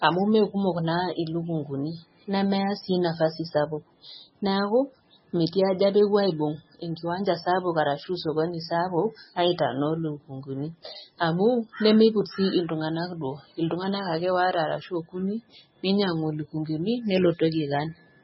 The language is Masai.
amu Mee kumok naa ilukunguni nemeyaa sii napasi sapuk, neaku metii aja pee epuo aibung' enkiwanja sapuk arashu esokoni saapuk aitaa inoo lukunguni, amu nemeiput sii iltung'ana duo, iltung'ana ake waare ashu okuni neinyangu ilukunguni nelotoki kaan,